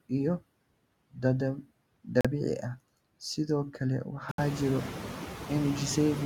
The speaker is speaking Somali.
iyo dhadhan dabiici ah. Sidoo kale, waxaa jira energy-saving